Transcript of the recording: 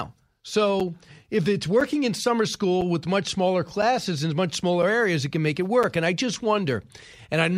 So if it's working in summer school with much smaller classes and much smaller areas, it can make it work. And I just wonder, and I'm